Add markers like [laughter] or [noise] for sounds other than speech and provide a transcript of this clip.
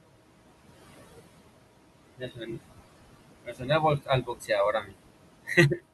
Me suena, me suena al box- al boxeador a mí. [laughs]